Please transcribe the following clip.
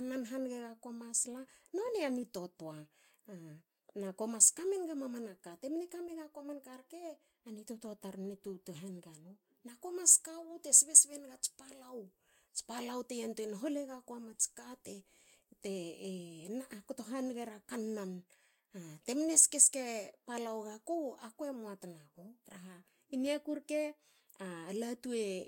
hanan hange gaku a masla, noni a nitotoa. Na ko mas ka menga mamana ka, te mne ka megaku aman ka rke, a nitotoa tar mne tubtu hange nu. Na ku mas kawu te sbe sbeng ats palou, ats palau te yantuein holegaku a mats ka te e kto hanigera kannan. Te mne ske ske palau gaku. akue mua tna gu traha i niaku rke a latu e